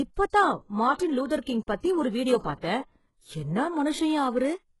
இப்ப தான் Martin Luther King பத்தி ஒரு வீடியோ பார்த்தேன். என்ன மனுஷன்யா அவரு !